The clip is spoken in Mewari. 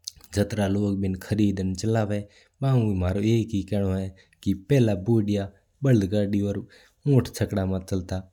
ही। इता मैं पया देण सोचा ही कौन की मैं कार खरीदा क्योंकि महंगी